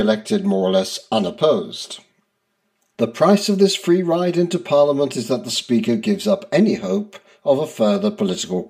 elected more or less unopposed. The price of this free ride into Parliament is that the Speaker gives up any hope of a further political